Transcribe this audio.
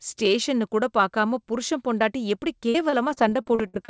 ஸ்டேஷன்னு கூட பாக்காம புருஷன் பொண்டாட்டி எப்டி கேவலமா சண்டப் போட்டுட்டு